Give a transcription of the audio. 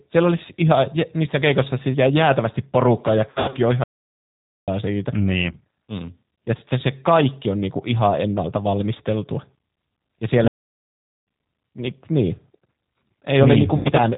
Siellä oli siis ihan, niissä keikossa siis jäätävästi porukkaa ja kaikki on ihan siitä. Niin. Mm. Ja sitten se kaikki on niinku ihan ennalta valmisteltua. Ja siellä niin, niin ei niin, ole niinku mitään mutta...